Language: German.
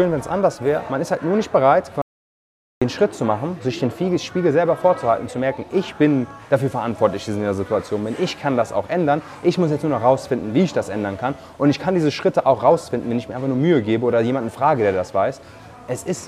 wenn es anders wäre. Man ist halt nur nicht bereit, den Schritt zu machen, sich den Spiegel selber vorzuhalten, zu merken, ich bin dafür verantwortlich, dass ich in der Situation bin. Ich kann das auch ändern. Ich muss jetzt nur noch rausfinden, wie ich das ändern kann. Und ich kann diese Schritte auch rausfinden, wenn ich mir einfach nur Mühe gebe oder jemanden frage, der das weiß. Es ist